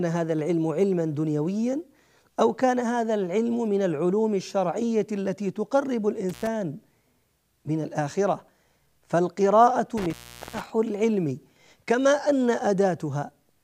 هذا العلم علما دنيويا او كان هذا العلم من العلوم الشرعيه التي تقرب الانسان من الاخره فالقراءه العلم كما ان اداتها